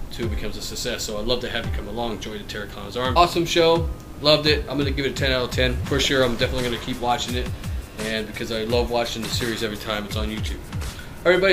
too becomes a success. So I'd love to have you come along, join the Terrorklowns Arm. Awesome show loved it. I'm gonna give it a 10 out of 10 for sure. I'm definitely gonna keep watching it, and because I love watching the series every time it's on YouTube. All right, everybody,